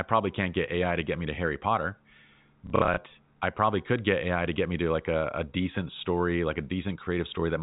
probably can't get AI to get me to Harry Potter, but I probably could get AI to get me to like a, a decent story, like a decent creative story that